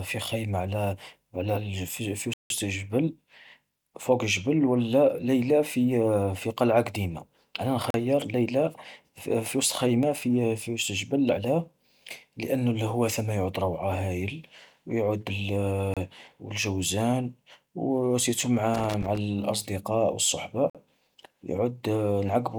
في خيمة على ال-في وست الجبل فوق الجبل ولا ليلة في في قلعة قديمة. أنا نخيّر ليلة ف-في وست خيمة في في وست الجبل. علاه، لأنو الهوا ثمة يعود روعة هايل، ويعود الجو زين، وسيرتو مع مع الأصدقاء والصحبة، يعود نعقبو